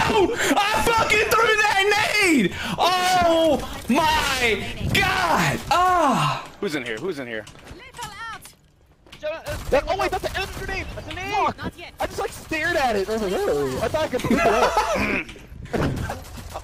I fucking threw that nade! Oh my god! Ah! Who's in here? Who's in here? That, oh wait, that's an end grenade! That's an Fuck! I just like stared at it. I was like, oh, I thought I could pick it up.